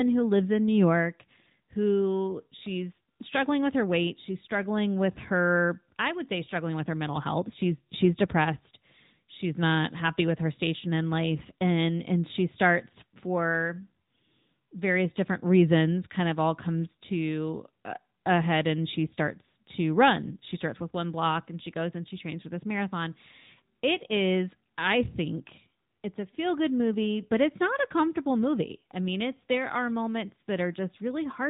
who lives in New York who she's struggling with her weight. She's struggling with her, I would say struggling with her mental health. She's she's depressed. She's not happy with her station in life and and she starts for various different reasons kind of all comes to uh, a head and she starts to run. She starts with one block and she goes and she trains for this marathon. It is, I think, it's a feel good movie, but it's not a comfortable movie. I mean, it's there are moments that are just really hard